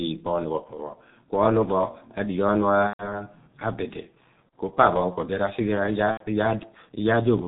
pa oonu pho opo pho. Oonu pho opọ pho adighi oonu abidi ku pa pho kuo di asighe iyaar di oghoọl